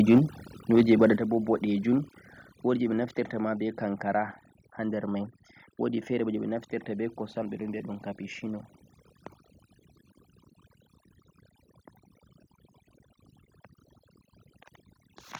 wodiboo boɗejun, wodi je kankara